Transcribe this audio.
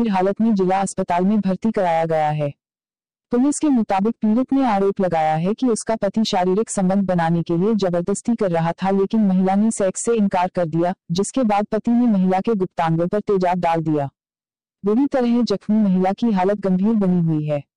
हालत में जिला अस्पताल में भर्ती कराया गया है पुलिस के मुताबिक पीड़ित ने आरोप लगाया है कि उसका पति शारीरिक संबंध बनाने के लिए जबरदस्ती कर रहा था लेकिन महिला ने सेक्स से इनकार कर दिया जिसके बाद पति ने महिला के गुप्तांगों पर तेजाब डाल दिया बुरी तरह जख्मी महिला की हालत गंभीर बनी हुई है